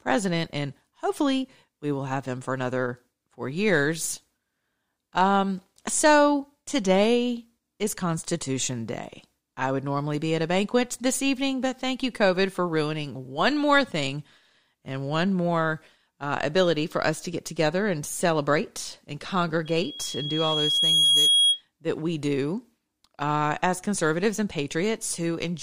president and hopefully we will have him for another 4 years. Um so Today is Constitution Day. I would normally be at a banquet this evening, but thank you, COVID, for ruining one more thing and one more uh, ability for us to get together and celebrate and congregate and do all those things that that we do uh, as conservatives and patriots who enjoy